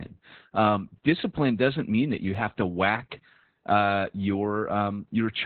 Um, discipline doesn't mean that you have to whack uh, your um, your